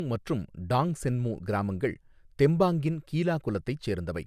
மற்றும் டாங்சென்மு கிராமங்கள் தெம்பாங்கின் கீலா குலத்தைச் சேர்ந்தவை.